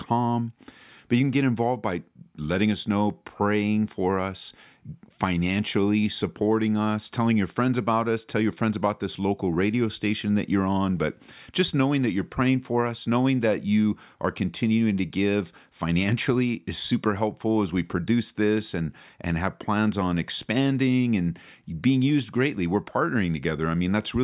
But you can get involved by letting us know, praying for us, financially supporting us, telling your friends about us, tell your friends about this local radio station that you're on, but just knowing that you're praying for us, knowing that you are continuing to give financially is super helpful as we produce this and and have plans on expanding and being used greatly. We're partnering together. I mean, that's really